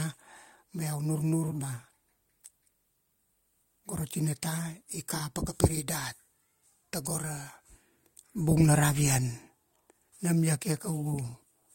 ma iau nurnur ba, go ra tinata i kapaka pirai dat. Tago ra bung na ravian. Nam iaka kaugu